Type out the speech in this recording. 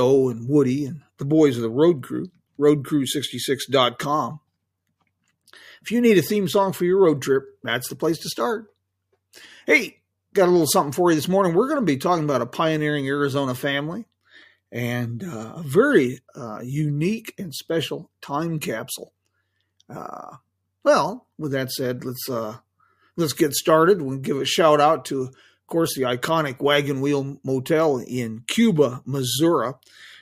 Joe and Woody and the boys of the Road Crew, roadcrew66.com. If you need a theme song for your road trip, that's the place to start. Hey, got a little something for you this morning. We're going to be talking about a pioneering Arizona family and uh, a very uh, unique and special time capsule. Uh, well, with that said, let's uh, let's get started. We'll give a shout out to course, the iconic Wagon Wheel Motel in Cuba, Missouri.